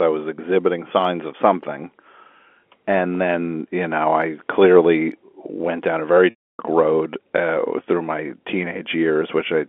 I was exhibiting signs of something. And then you know, I clearly went down a very road uh, through my teenage years, which I,